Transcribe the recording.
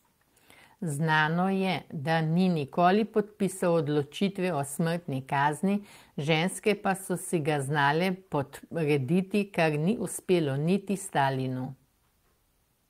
Znano je, da ni nikoli podpisal odločitve o smrtni kazni, ženske pa so si ga znale podrediti, kar ni uspelo niti Stalinu.